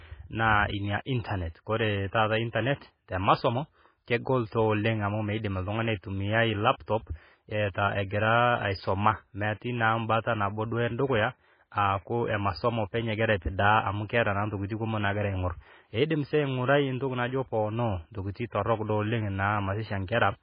naa inia [cs[ internet. Koree taata internet temasomo kegolto oleng amu meidim oltungani aitumiyai laputop egira aisuma. Metii naa imbata nabo duo endukuya, aaku emasomo openy ake duo egira atidaa amu keeta naa ntokitin kumok naagira aing'or. Eidim sii aing'urai ntoki naji ponoo, ntokitin torok duo oleng naa marisha inkera